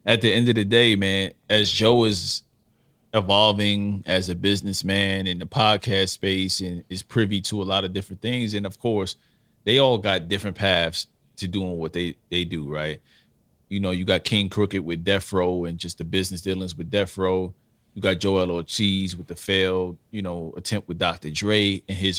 at the end of the day, man, as Joe is evolving as a businessman in the podcast space and is privy to a lot of different things, and of course, they all got different paths to doing what they they do, right? You know, you got King Crooked with Death Row and just the business dealings with Death Row. You got Joell Ortiz with the failed, you know, attempt with Dr. Dre in his